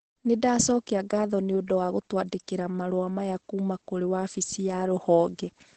Nĩ ndacokia ngatho nĩ ũndũ wa gũtwandĩkĩra marũa maya kuuma kũrĩ wabici ya rũhonge.